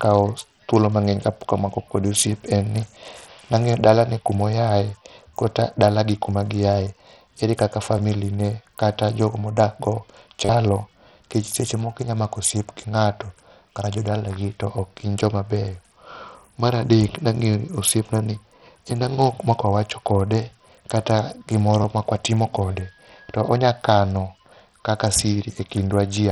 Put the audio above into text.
akawo thuolo mang'eny kapok amako kode osiep en ni, nang'iyo dalane, kumo aye kata dalagi kuma giaye. Ere kaka family ne kata jogo modak go chalo, nikech seche moko inya mako osiep gi nga'to, to kara jodalagi to ok gin jomabeyo. Mar adek nang'iyo osiepnani, en ang'o makawacho kode, kata gimoro ma kwatimo kode to onya kano kaka siri e kindwa ji